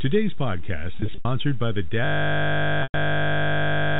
Today's podcast is sponsored by the Davenant